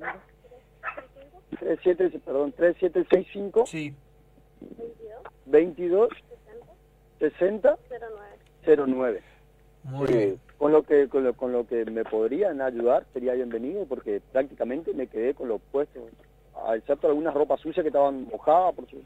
7, perdón, 3765 sí. 22 60 09. Muy eh, Con lo, que, con, lo, que me podrían ayudar sería bienvenido porque prácticamente me quedé con los puestos, ah, excepto algunas ropas sucias que estaban mojadas, por,